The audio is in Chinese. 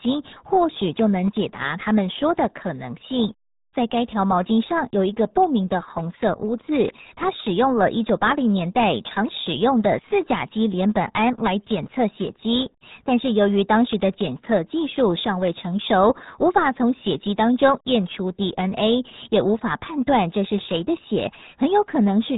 巾，或许就能解答他们说的可能性。在该条毛巾上有一个不明的红色污渍。他使用了1980年代常使用的四甲基联苯胺来检测血迹，但是由于当时的检测技术尚未成熟，无法从血迹当中验出 DNA，也无法判断这是谁的血，很有可能是